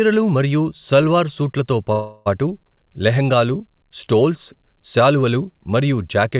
చీరలు మరియు సల్వార్ సూట్లతో పాటు, లెహంగాలు, స్టోల్స్, శాలువలు మరియు జాకెట్లు,